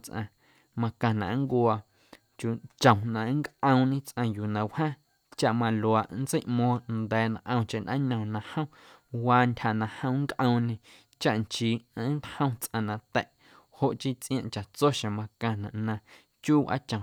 tsꞌaⁿ macaⁿnaꞌ nncwaa chom na nncꞌoomñe tsꞌaⁿ yuu na wjaⁿ chaꞌ maluaaꞌ nntseiꞌmo̱o̱ⁿ nda̱a̱ ntꞌomcheⁿ ndꞌaañom na jom waa ntyja na jom nncꞌoomñe chaꞌ nchii nntjom tsꞌaⁿ nata̱ꞌ joꞌ chii tsꞌiaaⁿꞌ chaꞌtso xjeⁿ macaⁿnaꞌ na chuu wꞌaachom